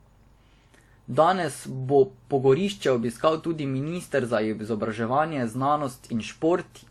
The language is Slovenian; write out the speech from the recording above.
Danes bo pogorišče obiskal tudi minister za izobraževanje, znanost in šport